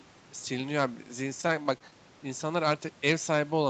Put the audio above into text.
siliniyor. abi. Zihinsel bak insanlar artık ev sahibi